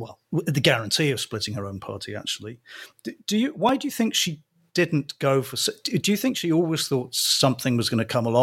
Well, the guarantee of splitting her own party. Actually, do, do you? Why do you think she didn't go for? Do you think she always thought something was going to come along,